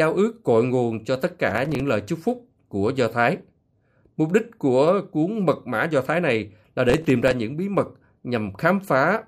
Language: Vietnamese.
giao ước cội nguồn cho tất cả những lời chúc phúc của Do Thái. Mục đích của cuốn mật mã Do Thái này là để tìm ra những bí mật nhằm khám phá